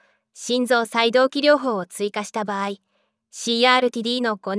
心臓細動器療法を追加した場合 CRTD の5